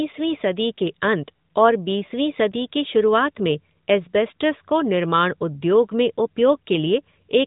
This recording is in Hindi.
उन्नीसवीं सदी के अंत और बीसवीं सदी की शुरुआत में एस्बेस्टॉस को निर्माण उद्योग में उपयोग के लिए एक